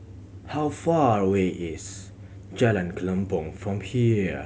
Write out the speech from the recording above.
how far away is Jalan Kelempong from here